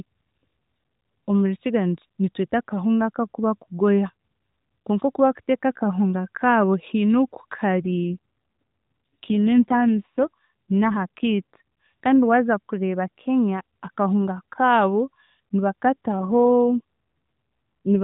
omu Rukiga nitwa akahunga aka aku bakugoya konka oku bakuteeka akahunga kaabo, kiine oku kari, kiine entniso N'aha kiitu kandi waaza kureeba Kenya akahunga kaabo nibakataho, niba